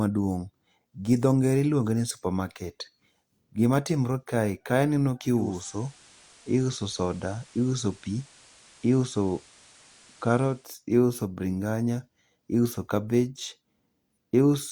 maduong',gi dho ngere iluonge ni supermarket. gima timore kae, kae aneno kiuso, iuso soda, iuso pi, iuso karot, iuso bringanya, iso kabej, iuso